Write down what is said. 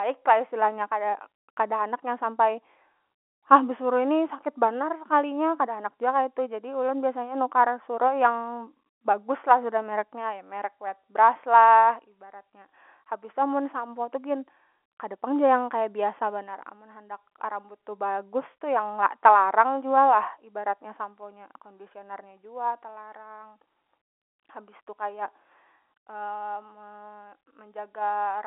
baik istilahnya kada- kada handak yang sampai besurui nih sakit banar sekalinya kada handak jua kayatu, jadi ulun biasanya nukar surui yang baguslah sudah merek nya ya merek wetbrash lah ibaratnya, habis tu amun sampo tu gin kada pang jua yang kaya biasa banar, amun handak rambut tu bagus tu yang telarang jua lah ibaratnya samponya, kondisioner jua telarang, habis tu kaya me- menjaga